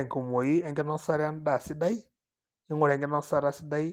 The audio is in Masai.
tenkumoi enkinosata endaa sidai. ingura enkinosata sidai